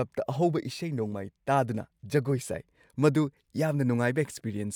ꯀ꯭ꯂꯕꯇ ꯑꯍꯧꯕ ꯏꯁꯩ-ꯅꯣꯡꯃꯥꯏ ꯇꯥꯗꯨꯅ ꯖꯒꯣꯏ ꯁꯥꯏ꯫ ꯃꯗꯨ ꯌꯥꯝꯅ ꯅꯨꯡꯉꯥꯏꯕ ꯑꯦꯛꯁꯄꯤꯔꯤꯑꯦꯟꯁ